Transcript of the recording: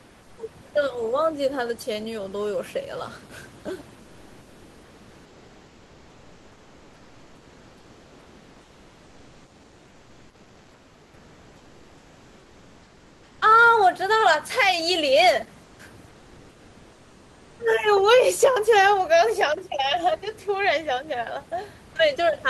真的我忘记他的前女友都有谁了。啊，我知道了，蔡依林。对，我也想起来，我刚刚想起来了，就突然想起来了。对，就是